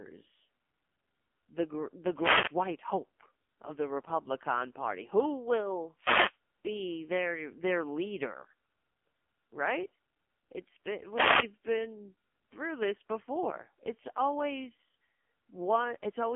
the gr- the great white hope of the Republican Party. Who will be their their leader? Right? It's been we've been through this before. It's always one it's always